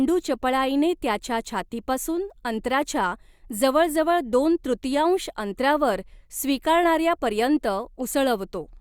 चपळाईने त्याच्या छातीपासून अंतराच्या जवळजवळ दोन तृतीयांश अंतरावर स्वीकारणार्यापर्यंत उसळवतो.